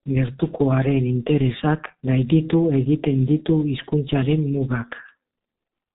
Gertukoaren interesak gainditu egiten ditu hizkuntzaren mugak.